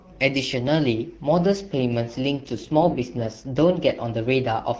additionally modest payments linked to small business don't get on the radar of